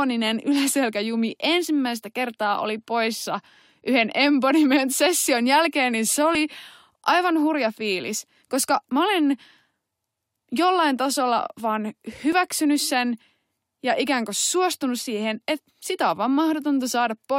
krooninen yläselkäjumi ensimmäistä kertaa oli poissa yhden embodiment-session jälkeen, niin se oli aivan hurja fiilis, koska mä olen jollain tasolla vaan hyväksynyt sen ja ikään kuin suostunut siihen, että sitä on vaan mahdotonta saada